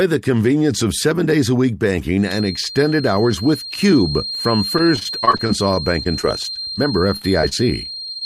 the convenience of seven days a week banking and extended hours with Cube from First Arkansas Bank and Trust, member FDIC. Gage